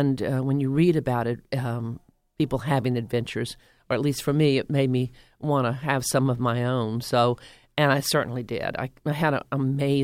uh, when you read about it, um, people having adventures, or at least for me, it made me want to have some of my own. So, and I certainly did. I, I had an amazing